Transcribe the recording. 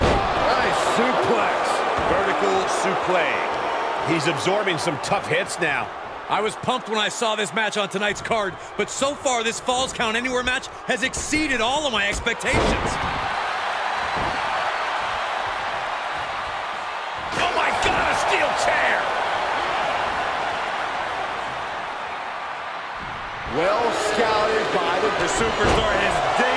Nice suplex. Vertical suplex. He's absorbing some tough hits now. I was pumped when I saw this match on tonight's card, but so far this Falls Count Anywhere match has exceeded all of my expectations. scouted by the... The superstar is